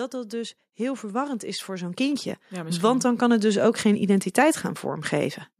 Dat dat dus heel verwarrend is voor zo'n kindje. Want dan kan het dus ook geen identiteit gaan vormgeven.